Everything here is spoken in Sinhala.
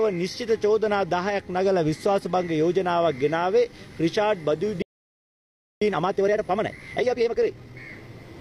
නිශ්චිත චෝදනා 10ක් නගලා විශ්වාසභංග යෝජනාවක් ගෙනාවේ රිෂාඩ් බදුඩීන් අමාත්‍යවරයාට පමණයි. ඇයි අපි එහෙම කරේ?